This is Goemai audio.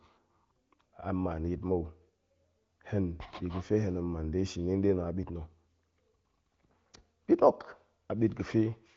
a nman yit mou hen bi ga̱ fe hen man dai, shini nɗe no ho a ɓit na̱, ɓit hok a ɓit ga̱fe